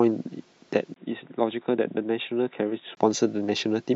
point that it's logical the the national carriers sponsor the National Team